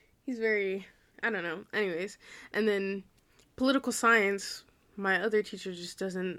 he's very, I don't know. Anyways, and then political science, my other teacher just doesn't,